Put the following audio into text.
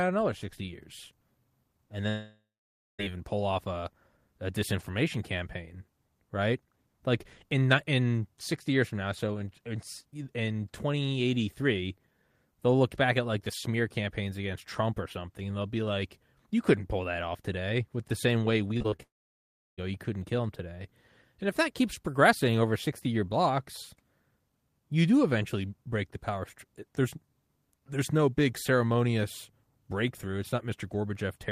another 60 years. And then even pull off a, a disinformation campaign, right? Like in in 60 years from now, so in, in, in 2083, they'll look back at like the smear campaigns against Trump or something, and they'll be like, you couldn't pull that off today with the same way we look go, you couldn't kill him today. And if that keeps progressing over 60 year blocks, you do eventually break the power. There's there's no big ceremonious breakthrough. It's not Mr. Gorbachev tear